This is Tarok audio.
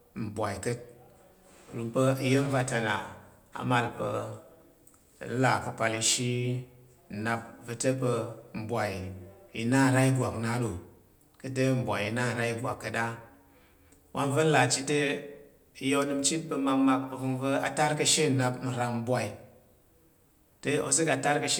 mbwai ka̱t nva̱ng pa̱ iyen vata naal pa̱ n kaa̱pal ishi nnap va̱ ta pa̱ mbwai i na nra igwak na do kat te mbwai i na nra igwak ka̱t a wan va̱ nlà chit te nya onəm chit pa makmak vəngva̱ tar ka̱ ashe nra mbwai te oza̱ ga tar ka̱ she